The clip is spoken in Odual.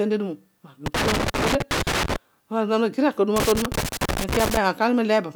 tedum ō na ki mo gir ilo kole̠ arukaar lo aru mileebo